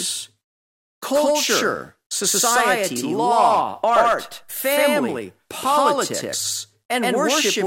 culture, society, law, art, family, politics, and worship